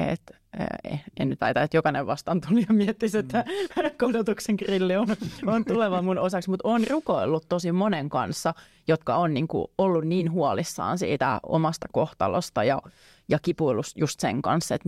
että eh, eh, en nyt väitä, että jokainen vastaan tuli ja miettisi, että mm. grilli on, on tuleva mun osaksi, mutta on rukoillut tosi monen kanssa, jotka on niin kuin ollut niin huolissaan siitä omasta kohtalosta ja, ja kipuillut just sen kanssa, että